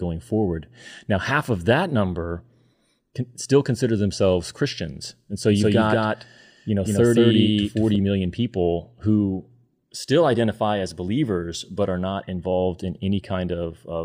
going forward. Now, half of that number can still consider themselves Christians. And so you've got, you know, 30 to 40 million people who still identify as believers but are not involved in any kind of,